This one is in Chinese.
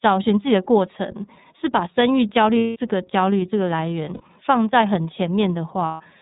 找寻自己的过程，是把生育焦虑这个焦虑这个来源放在很前面的话，